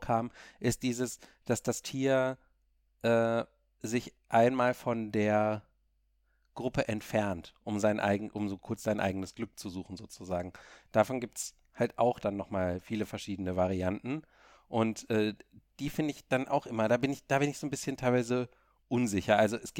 vorkam, ist dieses, dass das Tier äh, sich einmal von der Gruppe entfernt, um sein eigen, um so kurz sein eigenes Glück zu suchen, sozusagen. Davon gibt es halt auch dann nochmal viele verschiedene Varianten. Und äh, die finde ich dann auch immer, da bin ich, da bin ich so ein bisschen teilweise unsicher. Also es